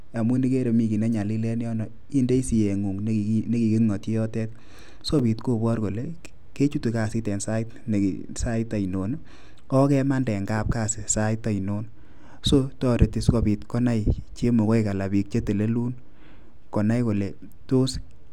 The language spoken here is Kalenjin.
amu igeree mii gii ne nyalil en yonon indai siyegun neginyati yotete sigobiit kobaar kolee kechutu kasit eng sait ainon ak kemande eng kapkasit sait ainon [cs[]so tariti sogobit konai chemogaik ana biik che telelun konai kolee tos